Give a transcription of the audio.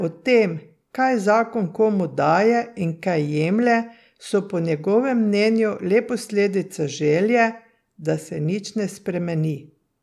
o tem, kaj zakon komu daje in kaj jemlje, so po njegovem mnenju le posledica želje, da se nič ne spremeni.